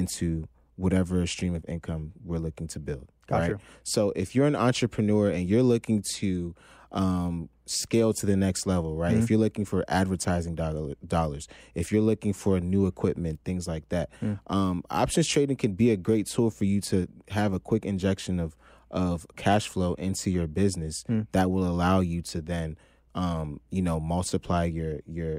into whatever stream of income we're looking to build. Gotcha. Right? So if you're an entrepreneur and you're looking to um, scale to the next level, right? Mm-hmm. If you're looking for advertising dollar, dollars, if you're looking for new equipment, things like that, mm um, options trading can be a great tool for you to have a quick injection of of cash flow into your business mm that will allow you to then um, you know, multiply your your